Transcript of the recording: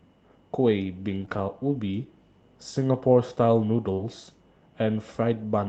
Kueh Bingka Ubi Singapore Style Noodles and Fried Bun